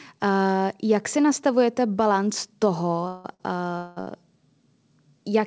eh, jak si nastavujete balans toho, eh,